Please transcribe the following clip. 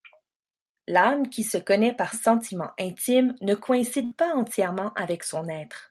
L’âme, qui se connaît par sentiment intime, ne coïncide pas entièrement avec son être.